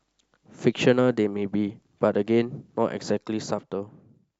fictional they may be but again not exactly subtle